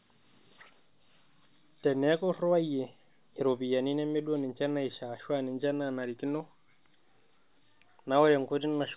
Teneeku irwayie iropiyiani neme niche duo naifaa arashu naanarikino, naa ore enkoitoi